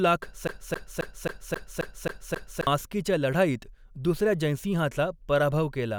लाख मास्कीच्या लढाईत दुसऱ्या जयसिंहाचा पराभव केला.